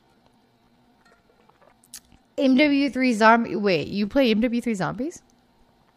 MW3 zombie. Wait, you play MW3 zombies?